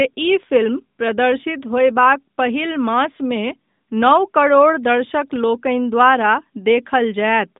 ई film प्रदर्शित होयबाक पहिल मासमे नओ करोड़ दर्शकलोकनि द्वारा देखल जायत।